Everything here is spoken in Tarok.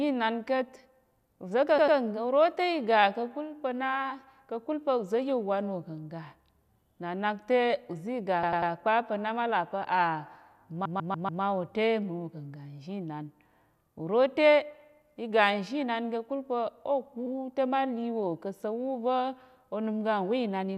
nyi inan ka̱t, za̱ kà̱n, uro te i ga ka̱kul pa̱ na ka̱kul pa̱ uza̱ ya uwan wò ka̱ ngga, na nak te uza̱ i ga kpa pa̱ na ma là pa̱ à, mma wò te mma wò ka̱ ngga nzhi inan. Uro te i ga nzhi inan ka̱kul pa̱ ô kú te ma li wò ka̱ sa̱l wu va̱ onəm ga nwa inan i